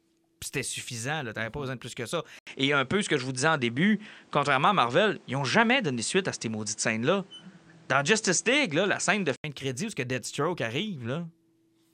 c'était suffisant. Tu n'avais pas besoin de plus que ça. Et un peu ce que je vous disais en début, contrairement à Marvel, ils n'ont jamais donné suite à ces maudites scènes-là. Dans Justice League, là, la scène de fin de crédit où ce que Deathstroke arrive, là,